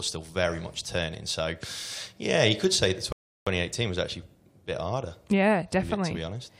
was still very much turning. So, yeah, you could say that 2018 was actually a bit harder. Yeah, definitely. To be honest.